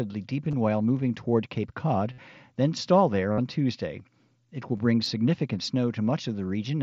deepen while moving toward Cape Cod, then stall there on Tuesday. It will bring significant snow to much of the region,